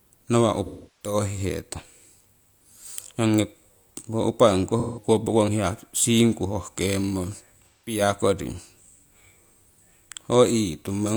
nawa' tohihetong. Ho upah ongikoh o'ko pokong hiya siingku hohkeengmong piakoring, ho ee'tungmo